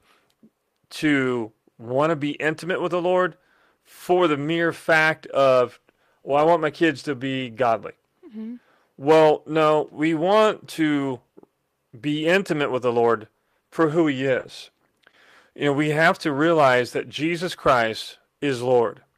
to want to be intimate with the Lord for the mere fact of, well, I want my kids to be godly. Mm-hmm. Well, no, we want to be intimate with the Lord for who He is. You know, we have to realize that Jesus Christ is Lord.